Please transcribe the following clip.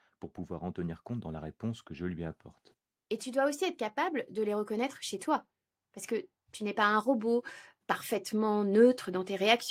pour pouvoir en tenir compte dans la réponse que je lui apporte. Et tu dois aussi être capable de les reconnaître chez toi. Parce que tu n'es pas un robot parfaitement neutre dans tes réactions.